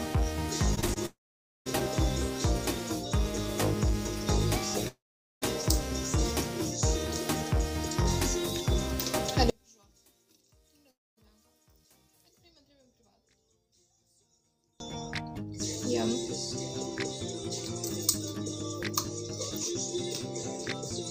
sabe Nie Não responde A tutaj que trybem prywatnym. em